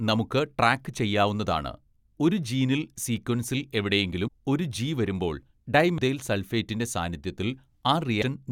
നമുക്ക് ട്രാക്ക് ചെയ്യാവുന്നതാണ്, ഒരു ജീനിൽ സീക്വൻസിൽ എവിടെയെങ്കിലും ഒരു ജി വരുമ്പോള്‍ ഡൈമെഥൈൽ സൾഫേറ്റിന്റെ സാന്നിധ്യത്തിൽ ആ റിയാക്ഷൻ